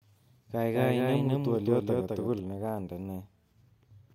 Kaikai inemu twoliot aketugul nekandene